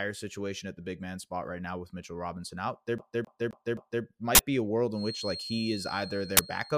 situation at the big man spot right now with Mitchell Robinson out. There might be a world in which like he is either their backup big or